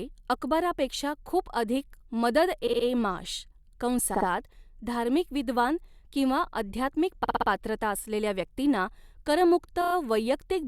अकबरापेक्षा खूप अधिक मदद ए माश कंसात धार्मिक विद्वान किंवा अध्यात्मिक पात्रता असलेल्या व्यक्तींना कर मुक्त वैयक्तिक